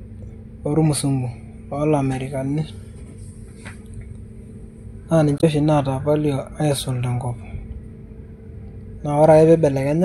oormusunku, oolamerikani, naa ninche oshii naata faliu aisul te nkop. naa ore pee eibelekenya,